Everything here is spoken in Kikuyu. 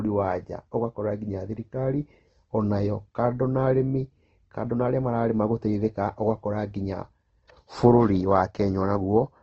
wa nja. Ũgakora nginya thirikari onayo, kando na arĩmi kando na arĩa mararĩma gũteithĩka, ũgakora nginya bũrũri wa Kenya ona guo,